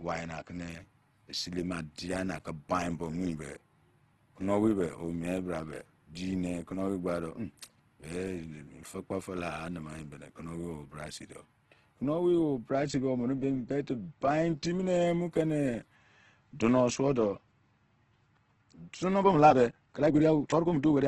maina kene si bema kabain bo muiyi be kuno owie bo mieyi brabe di be kuno owei qbado uhn be ene di kpo lagha nima be owobra be omene bete bain timine mu keni duno osudo duno be omu labe kila eqberigha toru ko mu duomeriya